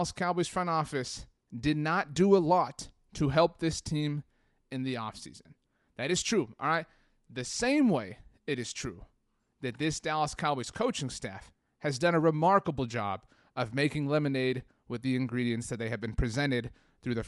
Cowboys front office did not do a lot to help this team in the offseason. That is true. All right. The same way it is true that this Dallas Cowboys coaching staff has done a remarkable job of making lemonade with the ingredients that they have been presented through the